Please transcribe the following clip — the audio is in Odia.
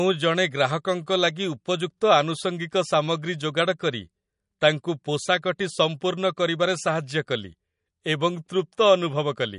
ଜଣେ ଗ୍ରାହକଙ୍କ ଲାଗି ଉପଯୁକ୍ତ ଆନୁଷଙ୍ଗିକ ସାମଗ୍ରୀ ଯୋଗାଡ଼ କରି ତାଙ୍କୁ ପୋଷାକଟି ସମ୍ପୂର୍ଣ୍ଣ କରିବାରେ ସାହାଯ୍ୟ କଲି, ଏବଂ ତୃପ୍ତ ଅନୁଭବ କଲି।